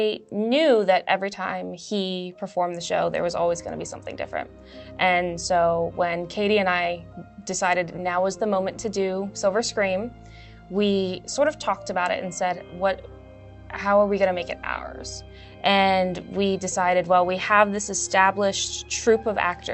knew that every time he performed the show, there was always going to be something different. And so when Katie and I decided now was the moment to do Silver Scream, we sort of talked about it and said, what, how are we going to make it ours? And we decided, well, we have this established troupe of actors